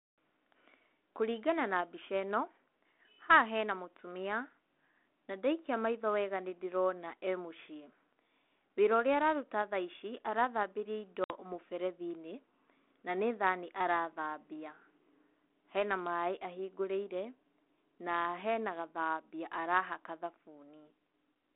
Kũringana na mbica ĩno, haha hena mũtumia, na ndaikia maitho wega nĩ ndĩrona e mũciĩ. Wĩra ũrĩa araruta thaa ici arathambĩria indo mũberethi-inĩ, na nĩ thani arathambia. Hena maaĩ ahingũrĩire na hena gathambia arahaka thabuni.